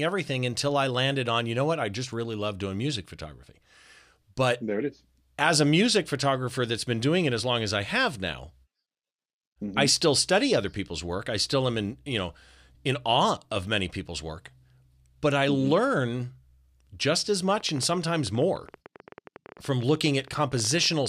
everything until I landed on you know what I just really love doing music photography. But there it is as a music photographer that's been doing it as long as I have now, mm-hmm. I still study other people's work. I still am in, you know, in awe of many people's work, but I mm-hmm. learn just as much and sometimes more from looking at compositional